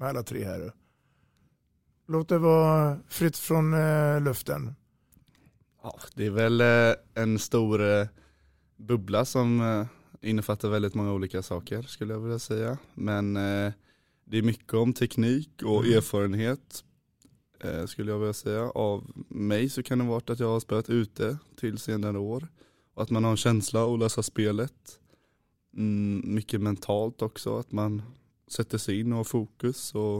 med alla tre här. Låt det vara fritt från eh, luften. Ja, det är väl eh, en stor eh, bubbla som eh, innefattar väldigt många olika saker skulle jag vilja säga. Men eh, det är mycket om teknik och mm. erfarenhet eh, skulle jag vilja säga. Av mig så kan det vara att jag har spelat ute till senare år. Och att man har en känsla att läsa spelet. Mm, mycket mentalt också, att man sätter sig in och har fokus. Och,